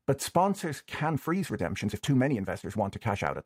But sponsors can freeze redemptions if too many investors want to cash out at the